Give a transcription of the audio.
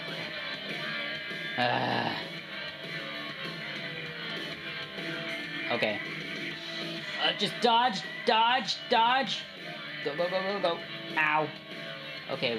Ah. okay. Uh, just dodge, dodge, dodge. Go, go, go, go, go. Ow. Okay,